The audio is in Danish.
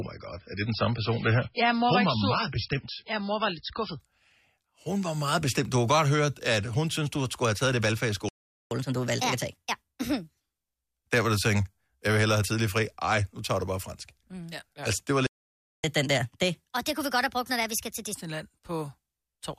my god, er det den samme person, det her? Ja, mor hun var, var sur. meget bestemt. Ja, mor var lidt skuffet. Hun var meget bestemt. Du har godt hørt, at hun synes, du skulle have taget det valgfag i skolen, som du valgte ja. ikke at tage. Ja. der var du tænkte, jeg vil hellere have tidlig fri. Ej, nu tager du bare fransk. Mm. Ja. Altså, det var lidt den der, det og det kunne vi godt have brugt, når det er, vi skal til Disneyland på